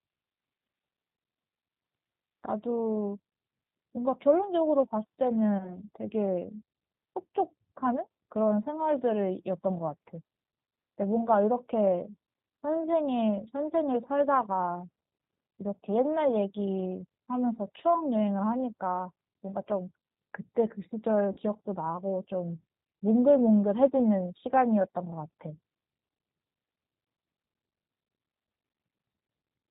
나도 뭔가 결론적으로 봤을 때는 되게 흡족하는 그런 생활들이었던 것 같아. 근데 뭔가 이렇게 현생에, 현생을 살다가 이렇게 옛날 얘기 하면서 추억 여행을 하니까 뭔가 좀 그때 그 시절 기억도 나고 좀 몽글몽글해지는 시간이었던 것 같아.